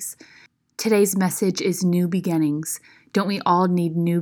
Today's message is New Beginnings. Don't we all need new